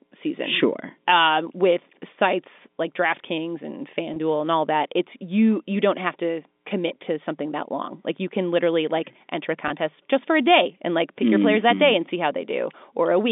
season. Sure. Um, with sites like DraftKings and FanDuel and all that, it's you you don't have to commit to something that long. Like you can literally like enter a contest just for a day and like pick your mm-hmm. players that day mm-hmm. and see how they do, or a